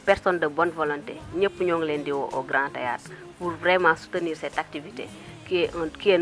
personnes de bonne volonté ñëpp ñoo au Grand Théâtre pour vraiment soutenir cette activité qui est